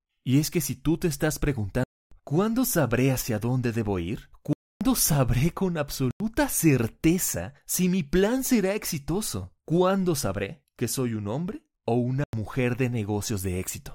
Y es que si tú te estás preguntando, ¿cuándo sabré hacia dónde debo ir? ¿Cuándo sabré con absoluta certeza si mi plan será exitoso? ¿Cuándo sabré que soy un hombre o una mujer de negocios de éxito?